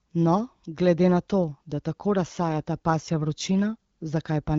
No, glede na to, da tako razsaja ta pasja vročina, zakaj pa